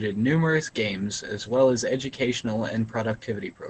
numerous games as well as educational and productivity